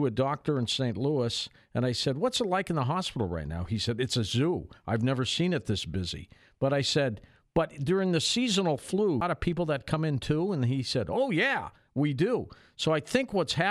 a doctor in St. Louis and I said, What's it like in the hospital right now? He said, It's a zoo. I've never seen it this busy. But I said, But during the seasonal flu, lot of people that come in too? And he said, Oh, yeah we do. So I think what's